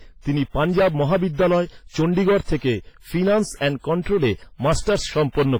তিনি পাঞ্জাব মহাবিদ্যালয়, চণ্ডীগড় থেকে ফিনান্স অ্যান্ড কন্ট্রোলে মাস্টার্স সম্পন্ন